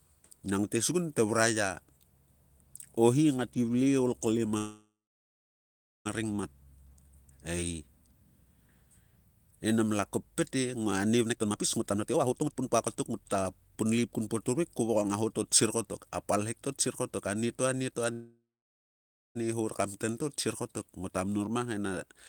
Nnag tiesgun te vrua ya, o hi ngat gi vle olklem a rengmat. Eii, lte nam lua koppet e. Ngua ne vnek to nma pis ngota mnor te, o-a ho to ngot pun pa kotok, ngota punleip kun poturvik ko vokong a ho to tsir kotok. A palhek to tsir kotok, ngota minor mang eh na